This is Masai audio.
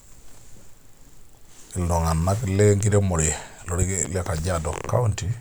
iltung'anak lenkiremore le Kajiado county,